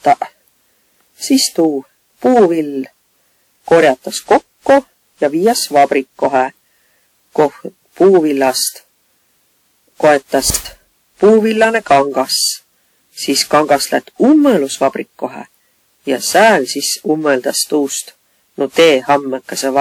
Sis tuu puuvill kor'atas kokko ja viiäs vabrikohe, koh puuvillast koetas puuvillanõ kangas. Sis kangas lätt ummõlusvabrikohe ja sääl sis ummõldas tuust nuuq T-hammõkõsq